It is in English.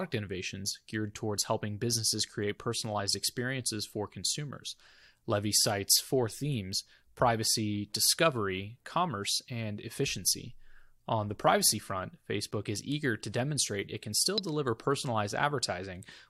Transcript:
innovations geared towards helping businesses create personalized experiences for consumers. Levy cites four themes privacy, discovery, commerce, and efficiency. On the privacy front, Facebook is eager to demonstrate it can still deliver personalized advertising